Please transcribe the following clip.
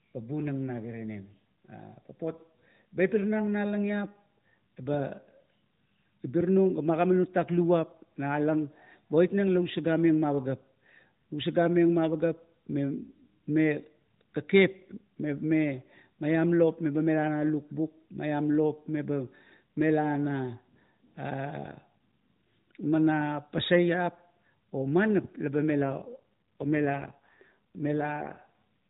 Ba bunang na kirinim ea papot baibirnang na alangip. Ba ibirung ga magamanung tatak luvap nalang, ga baiot nang la usagameng ma pageap. Usagameng ma pageap me, me kekep, me maiam lop meba mela na lukbuk, maiam lop meba mela na, a na pasaiap, oman nap laba mela